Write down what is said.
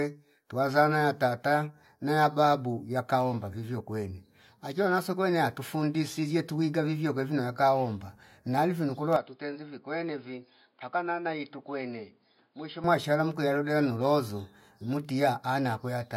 ngiwazana yatata naya babu yakaomba vivyo kwene ajio naso kwene atufundishilie tuwiga vivyo kwevino yakaomba nalivino kuluwa watutezi vikwene vi paka nana itu kwene mushi muwa shalamka yalune noluzu imutiya ana kweya